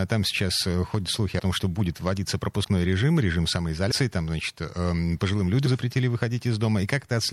там сейчас э, ходят слухи том, что будет вводиться пропускной режим, режим самоизоляции. Там, значит, эм, пожилым людям запретили выходить из дома. И как это